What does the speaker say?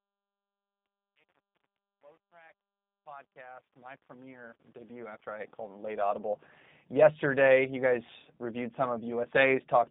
here with Gordon. Day number two of the FloTrack podcast, my premiere debut after I called it late audible. Yesterday, you guys reviewed some of USA's, talked